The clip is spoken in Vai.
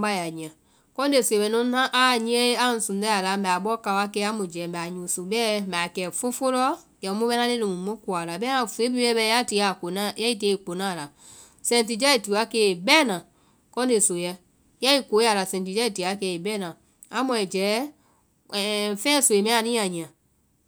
ba yaa nyia, kɔnde soei mɛnu ŋ bá aa nyiae a ŋ sundae a la mbɛ a bɔɔ ka wakɛ amu a jɛɛ mbɛ a usu bɛɛ, mbɛ a bɔɔ kɛ fofo lɔ kɛmu mu bɛ ŋna leŋɛ muĩ mu ko a la, bɛmaã soei bhii wa bɛɛ ya tie i kona a la sɛtija ai ti wakɛ i ye bɛna, kɔnde soeeiɛ, ya i koee a la sɛtija i ti wakɛ i ye bɛna. Amu ai jɛɛ fɛɛ soei mɛɛ anu yaa nyia,